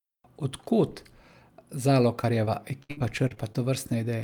Od kod Zalokarjeva ekipa črpa tovrstne ideje?